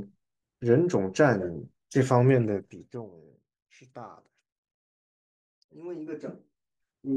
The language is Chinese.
人种占这方面的比重是大的，因为一个整，你